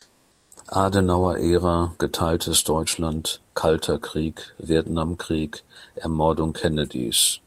Adenauer-Ära, Geteiltes Deutschland, Kalter Krieg, Vietnamkrieg, Ermordung Kennedys.